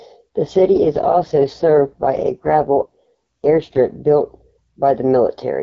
The city is also served by a gravel airstrip built by the military.